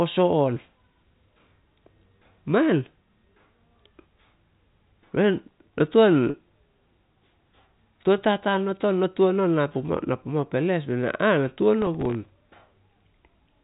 koso on." "Man." "No tuan- tuan tataan not on, no tuan on na pumao peles?" Be na, "Ah! Na tuan ogun."